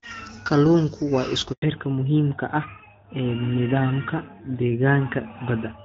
Kalluunku waa isku xirka muhiimka ah ee nidaamka deegaanka badda.